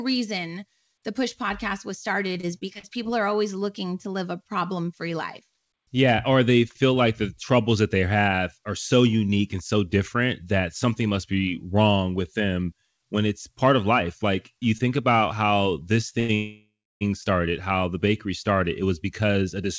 reason the Push podcast was started is because people are always looking to live a problem free life. Yeah, or they feel like the troubles that they have are so unique and so different that something must be wrong with them when it's part of life. Like you think about how this thing started, how the bakery started, it was because a